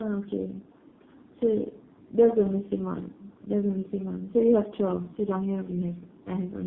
okay so that's the missing one that's the missing one so you have twelve so down here we have I have